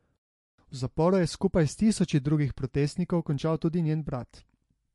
V zaporu je skupaj s tisoči drugih protestnikov končal tudi njen brat.